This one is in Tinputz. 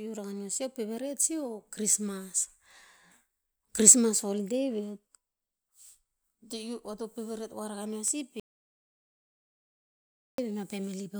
iuh rakah no sih o favourite sih, o krismas, krismas holiday veh. To iuh, eo to favourite oah no ya sih pe veh mea pamili pe